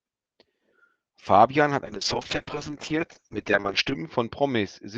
Fabian hat eine Software präsentiert, mit der man Stimmen von Promis